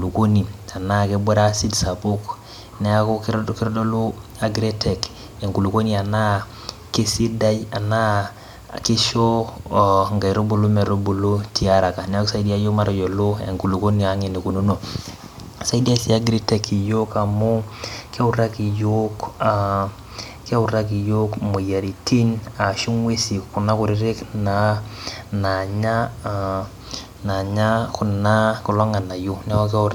enaa ketii asid sapuk naaku keitodolu enkulupuoni enaa keisidai enaa keisho inkaitubulu metubulu tiaraka neeku keitayiolo enkulupuoni aang eneikununo keutaki iyiok aa keutaki iyiok imoyiaritin ashu ing'esin naanya kulo ng'anayio